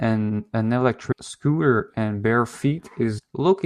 in an electric scooter and bare feet is looking